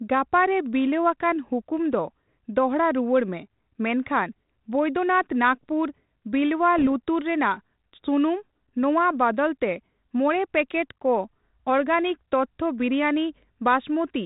ᱜᱟᱯᱟ ᱨᱮ ᱵᱤᱞᱟᱹᱣ ᱟᱠᱟᱱ ᱦᱩᱠᱩᱢ ᱫᱚ ᱫᱚᱲᱦᱟ ᱨᱩᱣᱟᱹᱲᱢᱮ ᱢᱮᱱᱠᱷᱟᱱ ᱵᱚᱭᱫᱚᱱᱟᱛᱷ ᱱᱟᱜᱯᱩᱨ ᱵᱤᱞᱣᱭᱟ ᱞᱩᱛᱩᱨ ᱨᱮᱱᱟᱜ ᱥᱩᱱᱩᱢ ᱱᱚᱣᱟ ᱵᱟᱫᱟᱞᱛᱮ ᱕ ᱯᱮᱠᱮᱴ ᱠᱚ ᱚᱨᱜᱮᱱᱤᱠ ᱛᱚᱛᱛᱷᱚ ᱵᱤᱨᱤᱭᱟᱱᱤ ᱵᱟᱸᱥᱢᱚᱛᱤ